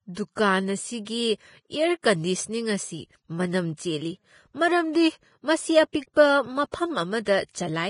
ꯗꯨꯀꯥꯟ ꯑꯁꯤꯒꯤ air conditioning ꯑꯁꯤ ꯃꯅꯝ ꯆꯦꯜꯂꯤ ꯃꯔꯝꯗꯤ ꯃꯁꯤ ꯑꯄꯤꯛꯄ ꯃꯐꯝ ꯑꯃꯗ ꯆꯂꯥꯏ